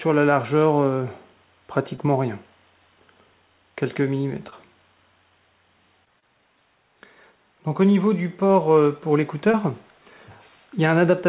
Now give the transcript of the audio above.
sur la largeur, euh, pratiquement rien. Quelques millimètres. Donc au niveau du port euh, pour l'écouteur, il y a un adaptateur